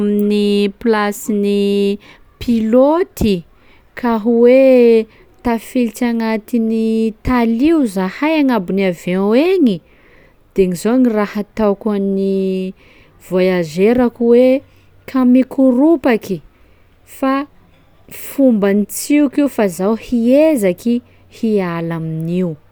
amin'ny plasin'ny pilôty ka hoe tafilitsy agnatin'ny talio zahay agnabon'ny avion egny, de gn'izao gny raha ataoko an'ny voyagerako hoe: ka mikoropaky fa fomban'ny tsioky io fa zaho hiezaky hiala amin'io.